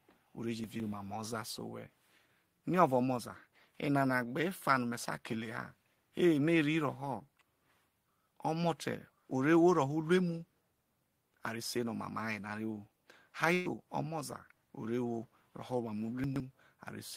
ove je vi omame oza se ouhe oniovo omo̱ za enana egbe efa no me sai kele ha me reho omo̱ te̱ o re wo woho urumu a re se no omame aye no̱ a re wo hayo no omo za o re woho omamo ure̱mu no̱ are se